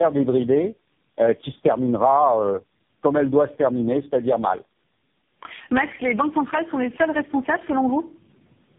débridée qui se terminera comme elle doit se terminer, c'est-à-dire mal. Max, les banques centrales sont les seules responsables selon vous